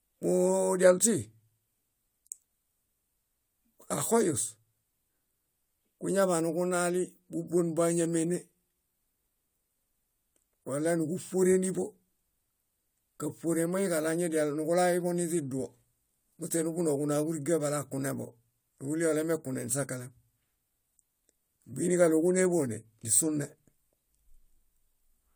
muudialuti, axoyus, kuñaḃaniġunali búbuon bóañamene wala núġuṗuoreniḃo, káṗuoren moiniġaɭo añadial nuġulaiḃo niźiduo muśe nuḃunoo kunaġuriga balakuneḃo. Nuġuɭii balakune nisakalem. Buiniġaɭo kúneḃone, nisune.